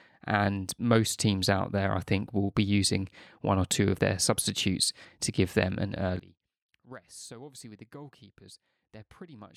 And most teams out there, I think, will be using one or two of their substitutes to give them an early rest. So, obviously, with the goalkeepers, they're pretty much